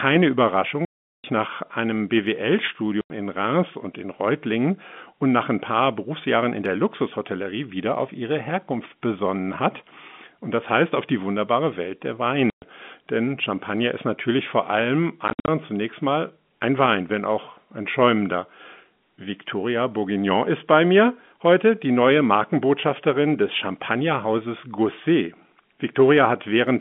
keine Überraschung, sich nach einem BWL-Studium in Reims und in Reutlingen und nach ein paar Berufsjahren in der Luxushotellerie wieder auf ihre Herkunft besonnen hat. Und das heißt auf die wunderbare Welt der Weine. Denn Champagner ist natürlich vor allem anderen zunächst mal ein Wein, wenn auch ein schäumender. Victoria Bourguignon ist bei mir heute, die neue Markenbotschafterin des Champagnerhauses Gousset. Victoria hat während